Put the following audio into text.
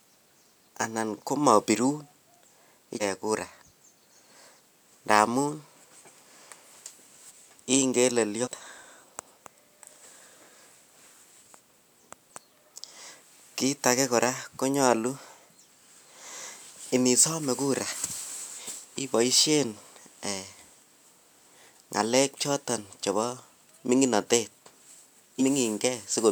anan komabirun ichek kura ndamun I ngelelyot kit age kora ko nyolu inisome kura iboisien ngalek choton chebo minginotet imingin ge